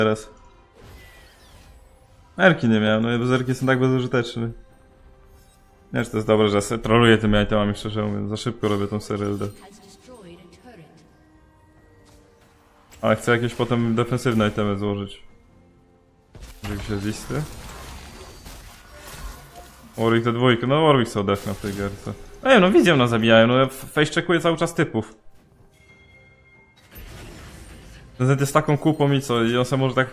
teraz. Erki nie miałem, no bo zerki są tak bezużyteczne. Wiesz, to jest dobre, że se troluję tym itemami, szczerze mówiąc. Za szybko robię tą serię Ale chcę jakieś potem defensywne itemy złożyć. Może jakieś listy. Warwick to dwójkę. No Warwick są def w tej gierce. No nie no, widzę, no zabijają. No ja face cały czas typów. No Zed jest taką kupą i co, i on sobie może tak po